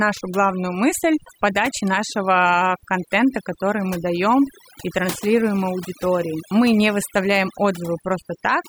нашу главную мысль в подаче нашего контента, который мы даем и транслируем аудитории. Мы не выставляем отзывы просто так,